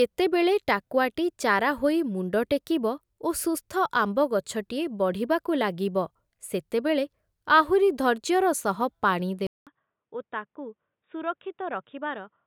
ଯେତେବେଳେ ଟାକୁଆଟି ଚାରା ହୋଇ ମୁଣ୍ଡଟେକିବ ଓ ସୁସ୍ଥ ଆମ୍ବ ଗଛଟିଏ ବଢ଼ିବାକୁ ଲାଗିବ ସେତେବେଳେ ଆହୁରି ଧୈର୍ଯ୍ୟର ସହ ପାଣି ଦେବା ଓ ତାକୁ ସୁରକ୍ଷିତ ରଖିବାର